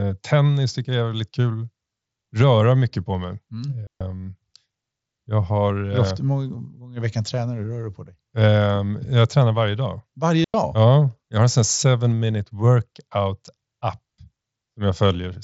eh, tennis tycker jag är väldigt kul. Röra mycket på mig. Mm. Eh, jag har... Hur eh, ofta, många gånger i veckan tränar du? Rör du på dig? Ehm, jag tränar varje dag. Varje dag? Ja. Jag har en sån seven minute workout app som jag följer